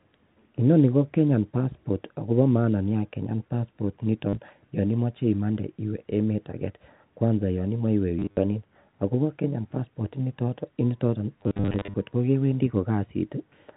Inoni KO passport Nebo kenyaa, ak bo komonut missing yon imoche imande iwe emet age, Kwanza yon imoche iwe bitonin. Ak Kenyan passport initet ko tiretii ngot kewendi ko kasiit